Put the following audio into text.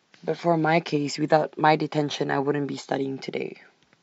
but for my case without my detention I wouldn't be studying today